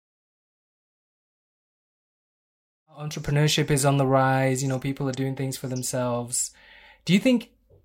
Like, do you think more and more people now entrepreneurship is on the rise? You know, people are doing things for themselves. Do you think,